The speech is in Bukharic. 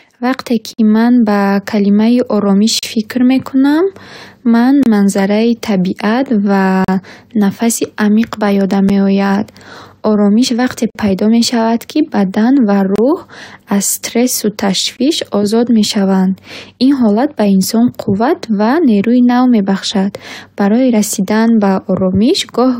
Вақте ки ман ба калимаи оромиш фикр мекунам, ман манзараи табиат ва нафаси амиқ ба ёдам меояд. Оромиш вақте пайдо мешавад, ки бадан ва рӯҳ аз стрессу ташвиш озод мешаванд. Ин ҳолат ба инсон қувват ва нерӯи нав мебахшад. Барои расидан ба оромиш,